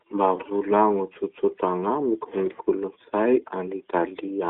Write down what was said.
Mba volagno tsotsotra gn'amiko hoe gny kolotsay an'Italie